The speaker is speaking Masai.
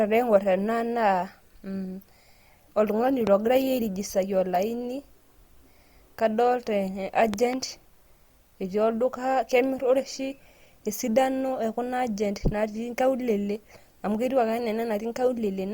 taa paingur enaa naa oltungani ogirai ai registae olaini kadolta e agent etii olduka kemir ore oshi esidano ekulo agent naatii nkaulele amu ketiu ake ena enaa anatii nkaulele